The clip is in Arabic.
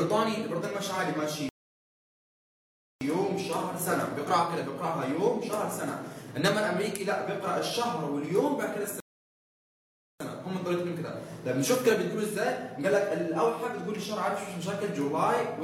البريطاني البريطاني ماشي عادي ماشي يوم شهر سنه بيقراها كده بيقراها يوم شهر سنه انما الامريكي لا بيقرا الشهر واليوم بعد كده السنه هم طريقتهم كده لما شوف كده بتقول ازاي قال لك الاوحى بتقول الشهر عارف مش مشاكل جولاي